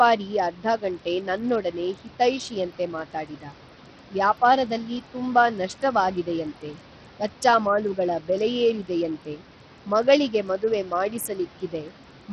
ಅರ್ಧಗಂಟೆ ನನ್ನೊಡನೆ ಹಿತೈಷಿಯಂತೆ ಮಾತಾಡಿದ, ವ್ಯಾಪಾರದಲ್ಲಿ ತುಂಬಾ ನಷ್ಟವಾಗಿದೆಯಂತೆ, ಕಚ್ಚಾ ಮಾಲುಗಳ ಬೆಲೆಯೇರಿದೆಯಂತೆ, ಮಗಳಿಗೆ ಮದುವೆ ಮಾಡಿಸಲಿಕ್ಕಿದೆ,